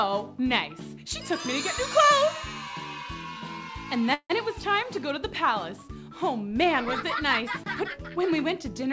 so nice. She took me to get new clothes. And then it was time to go to the palace. Oh man, was it nice. But when we went to dinner,